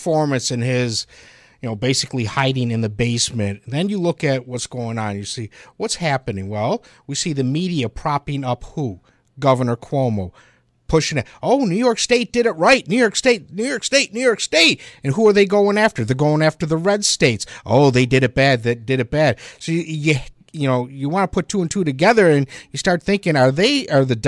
performance and his you know, basically hiding in the basement. then you look at what's going on. You see what's happening. Well, we see the media propping up who? Governor Cuomo pushing it. Oh, New York State did it right. New York State, New York State, New York State. And who are they going after? They're going after the red states. Oh, they did it bad. That did it bad. So you, you you know you want to put two and two together and you start thinking are they are the